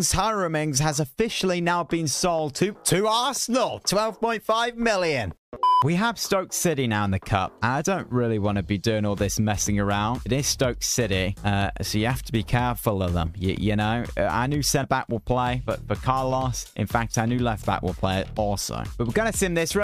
Hiram Mings has officially now been sold to, to Arsenal. 12.5 million. We have Stoke City now in the cup. I don't really want to be doing all this messing around. It is Stoke City, uh, so you have to be careful of them. You, you know, uh, I knew centre-back will play, but for Carlos, in fact, I knew left-back will play also. But we're going to sim this. We're